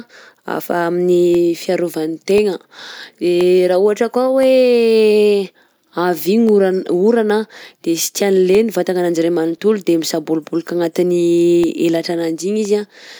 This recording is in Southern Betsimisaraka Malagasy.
af- amin'ny fiarovany tegna, de raha ohatra koa hoe avy igny oran- orana de sy tiany lena vatanananjy iray manontolo de misabolobolika agnatin'ny helatrananjy iny izy anh